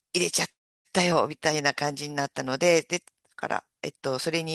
入れちゃったよ、みたいな感じになったので、で、だから、えっと、それに